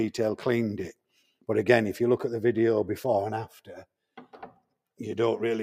detail cleaned it. But again, if you look at the video before and after, you don't really